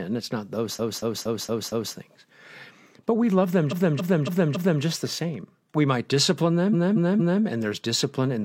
it's not those things. But we love them just the same. We might discipline them, and there's discipline in